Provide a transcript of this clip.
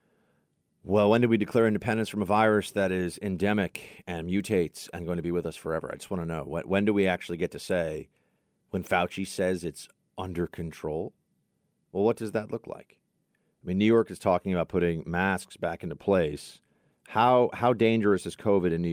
Well, when did we declare independence from a virus that is endemic and mutates and going to be with us forever? I just want to know when, when do we actually get to say when Fauci says it's under control? Well, what does that look like? I mean, New York is talking about putting masks back into place. How how dangerous is COVID in New